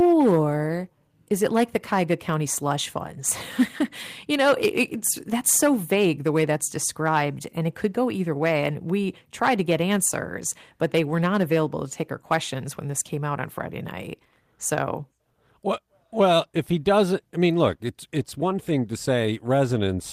or is it like the Cuyahoga County slush funds? you know, it, it's that's so vague the way that's described, and it could go either way. And we tried to get answers, but they were not available to take our questions when this came out on Friday night. So well, if he doesn't, I mean, look, it's it's one thing to say residents,